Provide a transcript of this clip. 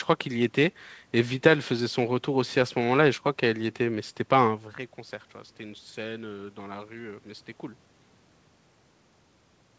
je crois qu'il y était. Et Vital faisait son retour aussi à ce moment-là, et je crois qu'elle y était. Mais c'était pas un vrai concert, tu vois. C'était une scène euh, dans la rue, euh, mais c'était cool.